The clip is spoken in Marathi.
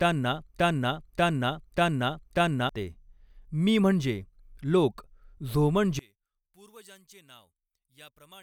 गटांना जाते, मि म्हणजे लोक, झो म्हणजे पूर्वजांचे नाव, याप्रमाणे